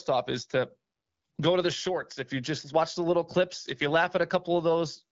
off, is to go to the shorts. If you just watch the little clips, if you laugh at a couple of those,